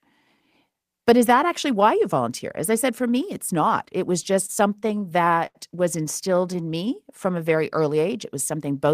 But is that actually why you volunteer? As I said, for me, it's not. It was just something that was instilled in me from a very early age. It was something both